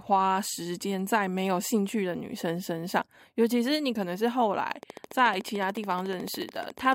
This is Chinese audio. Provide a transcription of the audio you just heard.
花时间在没有兴趣的女生身上，尤其是你可能是后来在其他地方认识的，他